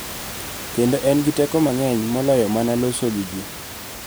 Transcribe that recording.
Kendo en gi teko mang�eny moloyo mana loso gi ji.